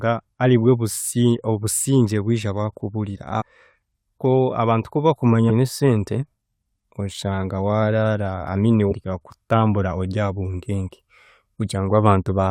aribwo busi obusingye bwija bwakuburira k'abantu kubakumanya oine esente, oshanga waaraara I mean waatandika kutambura ori aha bunkenke kugira ngu abantu